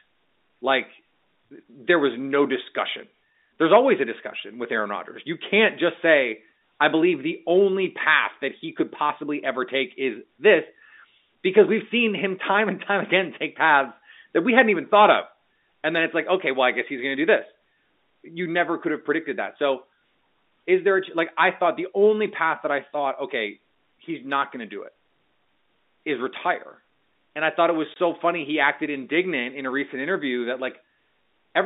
like there was no discussion. There's always a discussion with Aaron Rodgers. You can't just say I believe the only path that he could possibly ever take is this, because we've seen him time and time again take paths that we hadn't even thought of. And then it's like, okay, well, I guess he's going to do this. You never could have predicted that. So, is there, a, like, I thought the only path that I thought, okay, he's not going to do it is retire. And I thought it was so funny. He acted indignant in a recent interview that, like,